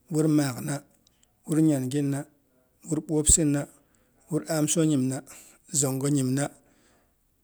wur maak na, wur nyangima, wur bwopsinna wur amsonyimna zongho nyimna.